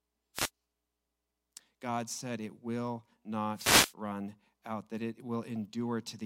God said it will not run out, that it will endure to